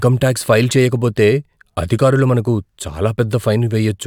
Income tax file చేయకపోతే, అధికారులు మనకు చాలా పెద్ద ఫైన్ వేయొచ్చు.